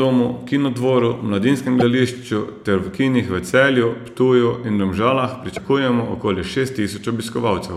domu, Kinodvoru, Mladinskem gledališču ter v kinih v Celju, Ptuju in Domžalah pričakujemo okoli šest tisoč obiskovalcev.